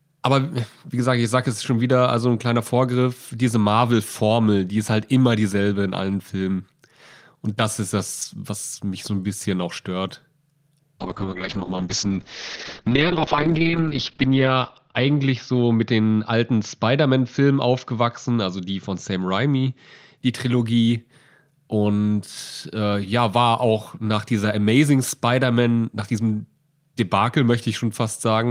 Aber wie gesagt, ich sage es schon wieder, also ein kleiner Vorgriff, diese Marvel-Formel, die ist halt immer dieselbe in allen Filmen. Und das ist das, was mich so ein bisschen auch stört aber können wir gleich noch mal ein bisschen näher drauf eingehen. Ich bin ja eigentlich so mit den alten Spider-Man-Filmen aufgewachsen, also die von Sam Raimi, die Trilogie. Und äh, ja, war auch nach dieser Amazing Spider-Man, nach diesem Debakel, möchte ich schon fast sagen,